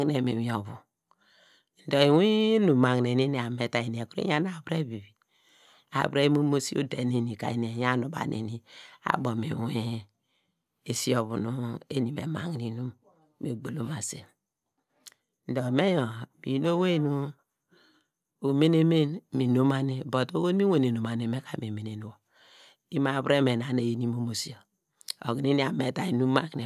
magnem mu inwin ovu dor inwin inum magnem nu eni abo kunu me taa yor eni ekuru, yan avire vi vi, avire imomosi ude neni ka eni eyan banu eni abo mu esi ovu eni me magnem inum me gbolomase dor me yor mi yi nu owei nu umenem me mi nomane dor oho nu me wane nomane nu ka mi mene wor imo avire me na nu eyin imomosio okunu eni abo kunu me ta inum magnem